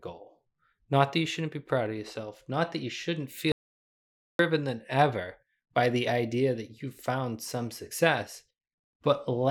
goal. Not that you shouldn't be proud of yourself, not that you shouldn't feel driven than ever by the idea that you found some success, but